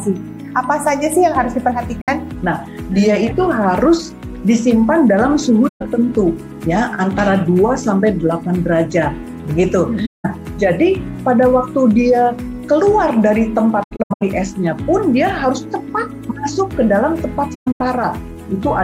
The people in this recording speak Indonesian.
Apa saja sih yang harus diperhatikan? Nah, dia itu harus disimpan dalam suhu tertentu ya antara 2 sampai 8 derajat begitu. Hmm. Nah, jadi pada waktu dia keluar dari tempat lemari esnya pun dia harus cepat masuk ke dalam tempat sementara itu ada